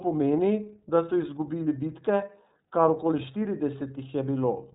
pomeni, da so izgubili bitke, kar okoli štirideset jih je bilo.